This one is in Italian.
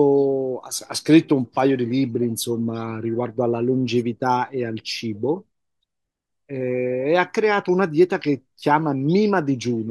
ha, ha scritto un paio di libri, insomma, riguardo alla longevità e al cibo eh, e ha creato una dieta che chiama Mima digiuno,